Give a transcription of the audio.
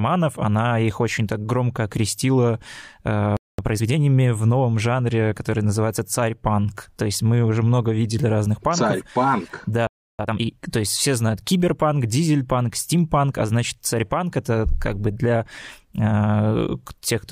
романов, она их очень так громко окрестила а, произведениями в новом жанре, который называется царь-панк. То есть мы уже много видели разных панков. Царь-панк. Да, там и, то есть все знают киберпанк, дизель-панк, стимпанк, а значит царь-панк это как бы для а, Те, кто,